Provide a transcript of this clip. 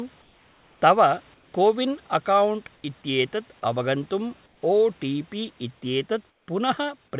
तव CoWIN account इत्येतत् अवगन्तुम् ओटिपि इत्येतत् पुनः